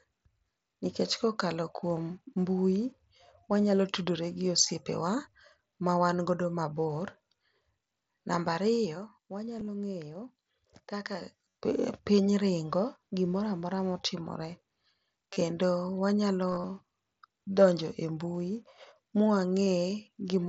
nikech kokalo kuom mbui wanyalo tudore gi osiepewa ma wan godo mabor ,namab ariyo wanyalo ng'eyo kaka piny ring'o gimora mora motimore ,kendo wanyalo donjo e mbui mwang'e gimora